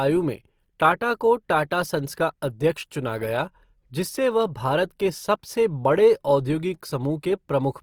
आयु में, टाटा को टाटा सन्स का अध्यक्ष चुना गया, जिससे वह भारत के सबसे बड़े औद्योगिक समूह के प्रमुख